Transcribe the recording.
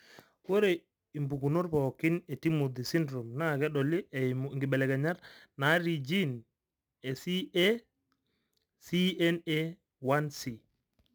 ore impukunot pooki e Timothy syndrome naa kedoli eimu inkibelekenyat naatii gene e CACNA1C.